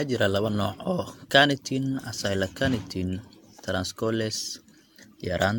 jira laba nooc oo carnitine acylcarnitine translocase yaraanta.